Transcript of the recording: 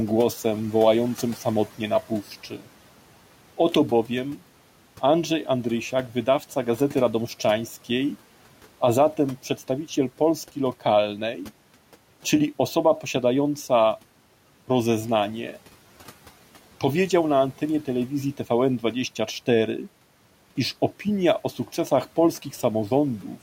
głosem wołającym samotnie na puszczy. Oto bowiem Andrzej Andrysiak, wydawca Gazety Radomszczańskiej, a zatem przedstawiciel Polski lokalnej, czyli osoba posiadająca rozeznanie, powiedział na antenie telewizji TVN24, iż opinia o sukcesach polskich samorządów